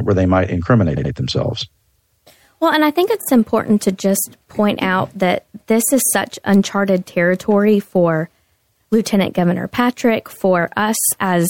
where they might incriminate themselves well, and I think it's important to just point out that this is such uncharted territory for Lieutenant Governor Patrick, for us as,